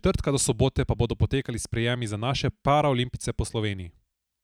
četrtka do sobote pa bodo potekali sprejemi za naše paraolimpijce po Sloveniji.